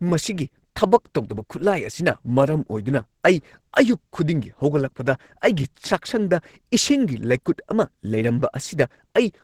ꯃꯁꯤꯒꯤ ꯊꯕꯛ ꯇꯧꯗꯕ ꯈꯨꯠꯂꯥꯏ ꯑꯁꯤꯅ ꯃꯔꯝ ꯑꯣꯏꯗꯨꯅ ꯑꯩ ꯑꯌꯨꯛ ꯈꯨꯗꯤꯡꯒꯤ ꯍꯧꯒꯠꯂꯛꯄꯗ ꯑꯩꯒꯤ ꯆꯥꯛꯁꯪꯗ ꯏꯁꯤꯡꯒꯤ ꯂꯩꯀꯨꯠ ꯑꯃ ꯂꯩꯔꯝꯕ ꯑꯁꯤꯗ ꯑꯩ